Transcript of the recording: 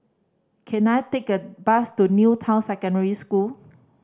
can I take a bus to New Town Secondary School